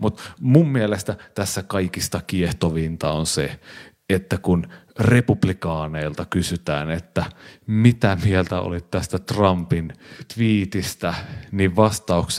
Mutta mun mielestä tässä kaikista kiehtovinta on se, että kun republikaaneilta kysytään, että mitä mieltä olit tästä Trumpin twiitistä, niin vastauksena